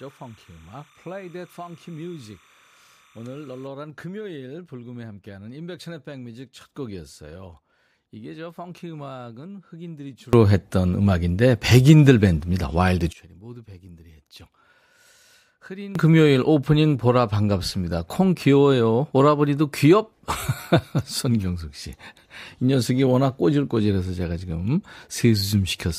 펑키 음악. Play that funky music. 오늘 널널한 금요일 불금에 함께하는 인백천의 백뮤직 첫 곡이었어요. 이게 저 펑키 음악은 흑인들이 주로 했던 음악인데 백인들 밴드입니다. 와일드 체리 모두 백인들이 했죠. 흐린 금요일 오프닝 보라 반갑습니다. 콩 귀여워요. 오라버리도 귀엽. 손경숙 씨. 이 녀석이 워낙 꼬질꼬질해서 제가 지금 세수 좀 시켰어요.